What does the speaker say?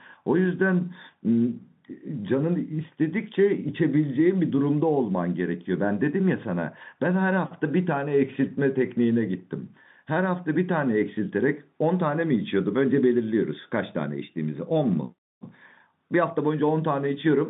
O yüzden m, canın istedikçe içebileceğin bir durumda olman gerekiyor. Ben dedim ya sana, ben her hafta bir tane eksiltme tekniğine gittim. Her hafta bir tane eksilterek 10 tane mi içiyordum? Önce belirliyoruz kaç tane içtiğimizi. 10 mu? Bir hafta boyunca 10 tane içiyorum.